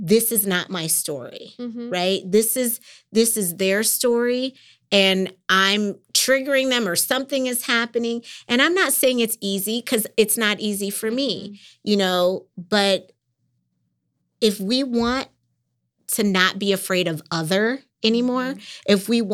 this is not my story mm-hmm. right this is this is their story and i'm triggering them or something is happening. And I'm not saying it's easy because it's not easy for me, mm-hmm. you know, but if we want to not be afraid of other anymore, mm-hmm. if we